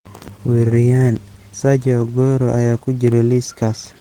Weeraryahan Sergio Aguero ayaa ku jira liiskaas.